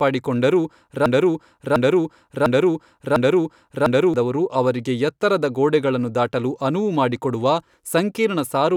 ಕಾಪಾಡಿಕೊಂಡರೂ, ಪದಾತಿದಳದವರು ಅವರಿಗೆ ಎತ್ತರದ ಗೋಡೆಗಳನ್ನು ದಾಟಲು ಅನುವು ಮಾಡಿಕೊಡುವ ಸಂಕೀರ್ಣ